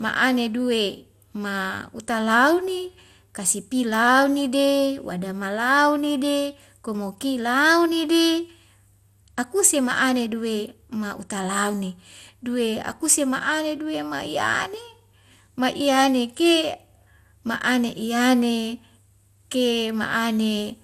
Ma'ane duwe ma utalau ni kasi pilaunide wada mau nide kumo kilau ni de akuse ma'ane duwe ma utalauni duwe akuse ma'ane duwe ma'i ane maiyane ke ma'ane iyane ke ma'ane